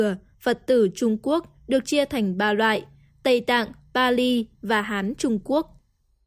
Thừa Phật tử Trung Quốc được chia thành ba loại, Tây Tạng, Bali và Hán Trung Quốc.